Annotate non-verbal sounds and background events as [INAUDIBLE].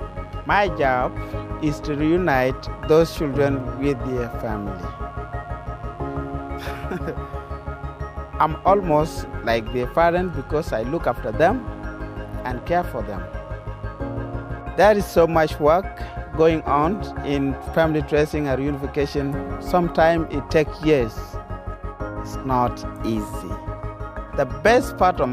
My job is to reunite those children with their family. [LAUGHS] I'm almost like their parent because I look after them and care for them. There is so much work going on in family tracing and reunification. Sometimes it takes years not easy. The best part of